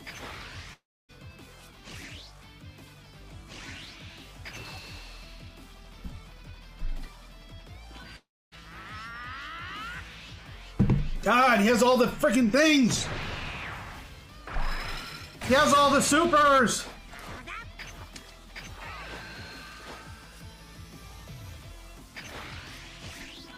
God, he has all the freaking things! He has all the supers!